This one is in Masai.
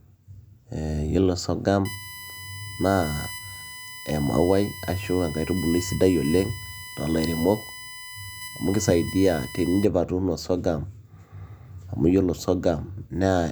yiolo sorghum naa emauai ashu enkaitubului sidai oleng' too ilairemok amu kisaidia tenidip atuuno sorghurm amu yiolo sorghum naa